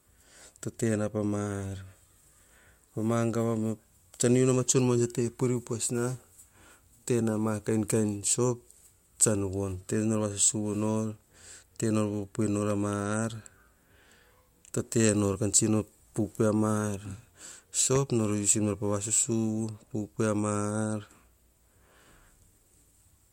To tena pama ar panan unom tsa tsion tsuna. Taim nor asa reri tsuk ama ar. Tsiako po taim nor po te rova nor po tasu. Ubam taim tsor aguaser pamate ge huts tsa tavuts ene pa tsor tasu vavoasa vere vasasa pama